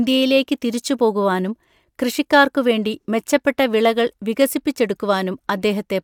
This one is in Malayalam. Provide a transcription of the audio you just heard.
ഇന്ത്യയിലേക്ക് തിരിച്ചുപോകുവാനും കൃഷിക്കാർക്കുവേണ്ടി മെച്ചപ്പെട്ട വിളകൾ വികസിപ്പിച്ചെടുക്കുവാനും അദ്ദേഹത്തെ